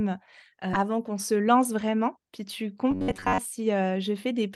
euh, avant qu'on se lance vraiment. Puis tu complèteras si euh, je fais des